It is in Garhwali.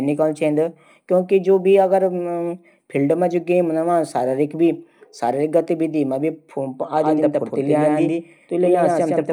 काम कन। परिवार मा एकता बनै रखण।